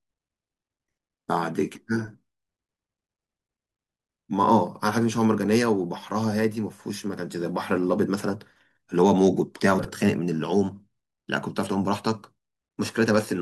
بعد كده ما اه على حاجه مش مرجانيه وبحرها هادي ما فيهوش ما كانش زي البحر الابيض مثلا اللي هو موج وبتاع وتتخانق من اللعوم لا كنت بتعرف تعوم براحتك مشكلتها بس ان